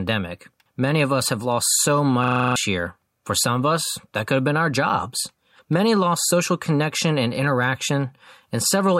pandemic. Many of us have lost so much this year. For some of us, that could have been our jobs. Many lost social connection and interaction, and several